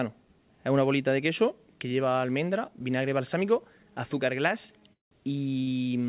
Es una bolita de queso que lleva almendra, vinagre balsámico, azúcar glass y